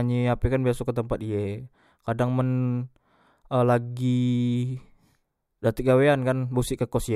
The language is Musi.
nanye ape kan biaso ku ketempat iye kadang men e lagi dak tek gawean kan bosek ke kos